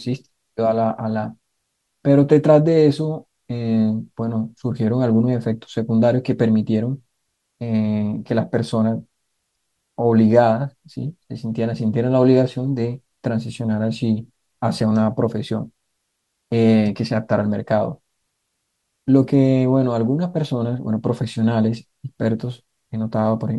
existe. quedó A la, a la... Pero detrás de eso, eh, bueno, surgieron algunos efectos secundarios que permitieron eh, que las personas obligadas, ¿sí? Se sintieran, sintieran la obligación de transicionar así hacia una profesión eh, que se adaptara al mercado. Lo que, bueno, algunas personas, bueno, profesionales, expertos, he notado, por